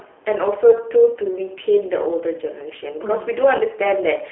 and also do to retain the older generation because we do understand that